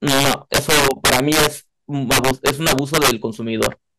No, eso para mí es un abuso, es un abuso del consumidor.